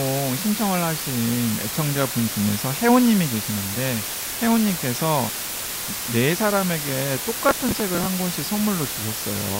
신청을 하신 애청자 분 중에서 해원님이 계시는데 해원님께서 네 사람에게 똑같은 책을 한 권씩 선물로 주셨어요.